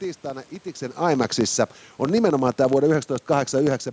tiistaina Itiksen IMAXissa on nimenomaan tämä vuoden 1989